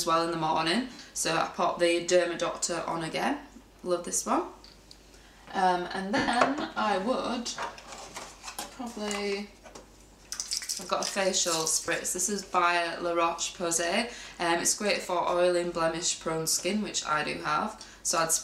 well in the morning. So I pop the Derma Doctor on again. Love this one. Um, and then I would probably I've got a facial spritz. This is by La Roche-Posay. Um, it's great for oiling blemish-prone skin, which I do have. So I'd